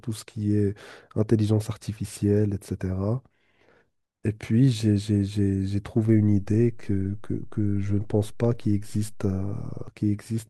tout ce qui est intelligence artificielle, etc. Et puis, j'ai j'ai- j'ai- j'ai trouvé une idée que, que, que je ne pense pas qui existe, à- qui existe